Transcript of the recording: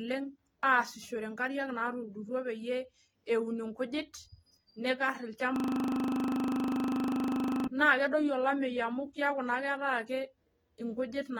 oleng aasishore nkariak naatuturutwo peyie eun inkujit nikarr ilchambai naa kedoyi olameyu amu kiaku naa keetae ake inkujit